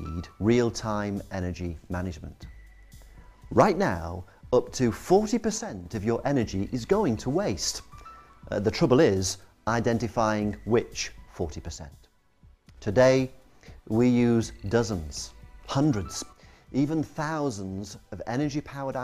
real-time energy management? Right now, up to 40% of your energy is going to waste. Uh, the trouble is identifying which 40%. Today, we use dozens, hundreds, even thousands of energy-powered